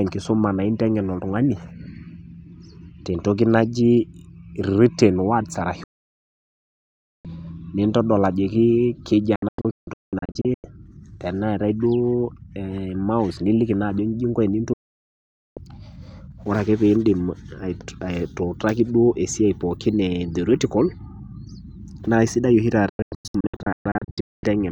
enkisuma naa inteng'en oltung'ani te entoki naji written words arashu niitodol ajoki keji ena toki entoki naje, teneatai duo emause, nilo ajo inchi inko pee intumia. Ore ake pee indip atuutaki ake duo esiai pooki e theoretical naa aisidai oshi taata te enkisuma e oshi taata teninteng'en